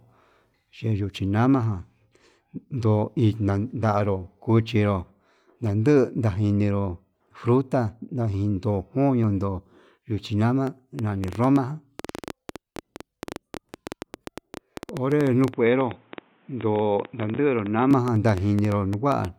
xheyo chinama ján, ndo inan ndanró cuchinro ndanduu ndijenró fruta najinduu koñon do'o luchi nama nani roma onre nuu kuenró ndo'o nandunru nama ján, ndajiñero no kuan